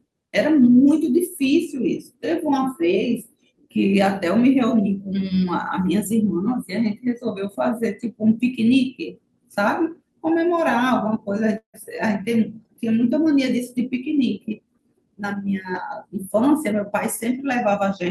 Era muito difícil isso. Teve uma vez que até eu me reuni com uma, as minhas irmãs e a gente resolveu fazer tipo um piquenique, sabe? Comemorar alguma coisa. A gente tem- tinha muita mania disso de piquenique na minha infância, meu pai sempre levava a